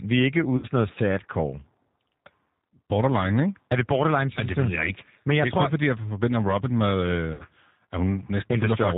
vi er ikke ude sådan noget sadcore. Borderline, ikke? Er det borderline, synes ja, det ved jeg ikke. Men jeg det er tror, kun fordi, jeg forbinder Robin med... Øh er hun næsten fylder